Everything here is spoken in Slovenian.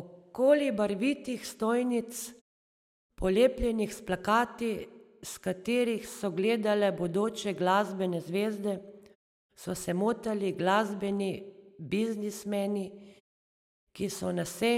Okoli barvitih stojnic, polepljenih s plakati, s katerih so gledale bodoče glasbene zvezde, so se motali glasbeni biznismani, ki so na sejem